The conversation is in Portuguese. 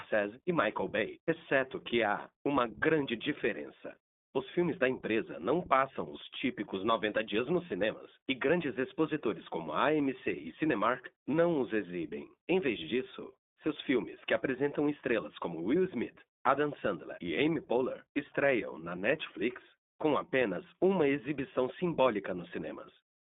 Scorsese e Michael Bay, exceto que há uma grande diferença. Os filmes da empresa não passam os típicos 90 dias nos cinemas, e grandes expositores como a AMC e Cinemark não os exibem. Em vez disso, seus filmes, que apresentam estrelas como Will Smith, Adam Sandler e Amy Poehler, estreiam na Netflix com apenas uma exibição simbólica nos cinemas.